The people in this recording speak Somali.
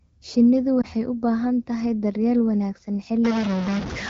Shinnidu waxay u baahan tahay daryeel wanaagsan xilliga roobaadka.